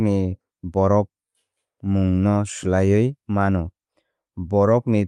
borokmungno swlaiwi mano. Borokni